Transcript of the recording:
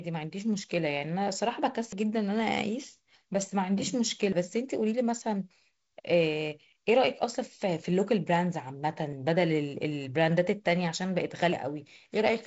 ما عنديش مشكله يعني انا صراحه بكسل جدا ان انا اقيس بس ما عنديش مشكله بس انت قولي لي مثلا آه، ايه رأيك اصلا في في اللوكال براندز عامة بدل ال- البراندات التانية عشان بقت غالية قوي ايه رأيك